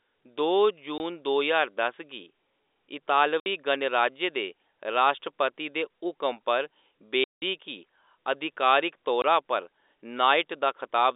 दो जून दो ज्हार दस गी इतालवी गणराज्य दे राश्ट्रपति दे हुकम पर, बेदी गी आधिकारिक तौरा पर नाइट दा खताब